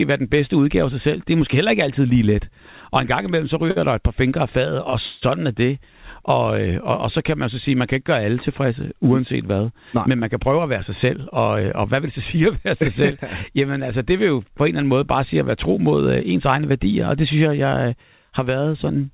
være den bedste udgave af sig selv, det er måske heller ikke altid lige let. Og en gang imellem, så ryger der et par fingre af fadet, og sådan er det. Og, øh, og, og så kan man så sige, man kan ikke gøre alle tilfredse, uanset hvad. Nej. Men man kan prøve at være sig selv. Og, øh, og hvad vil det så sige at være sig selv? Jamen altså, det vil jo på en eller anden måde bare sige at være tro mod øh, ens egne værdier, og det synes jeg, jeg har været sådan